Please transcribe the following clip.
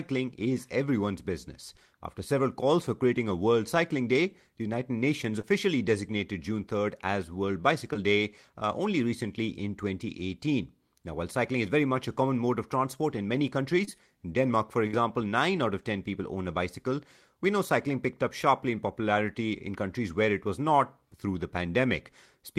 cycling is everyone's business. After several calls for creating a World Cycling Day, the United Nations officially designated June 3rd as World Bicycle Day uh, only recently in 2018. Now, while cycling is very much a common mode of transport in many countries, in Denmark, for example, 9 out of 10 people own a bicycle, we know cycling picked up sharply in popularity in countries where it was not through the pandemic.